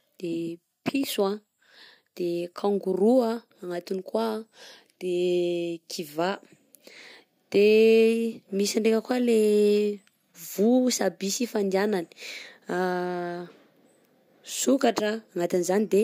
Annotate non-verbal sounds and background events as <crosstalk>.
de piso, de kangourou a agnatiny koà, de kiva. De <hesitation> misy ndreka koà le vosa by sy fandianany: <hesitation> sokatra agnatiny zany, de